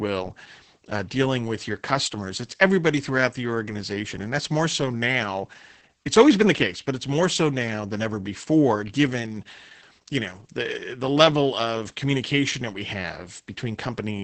will. Uh, dealing with your customers. It's everybody throughout the organization. And that's more so now. It's always been the case, but it's more so now than ever before, given you know the the level of communication that we have between companies